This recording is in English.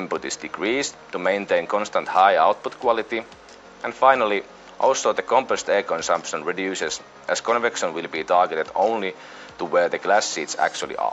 input is decreased to maintain constant high output quality. And finally, also the compressed air consumption reduces as convection will be targeted only to where the glass sheets actually are.